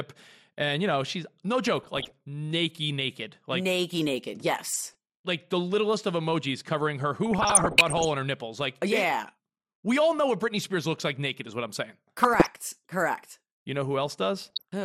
And, you know, she's no joke, like naked, naked. Like naked, naked. Yes. Like the littlest of emojis covering her hoo ha, her butthole, and her nipples. Like, yeah. It, we all know what Britney Spears looks like naked, is what I'm saying. Correct. Correct. You know who else does?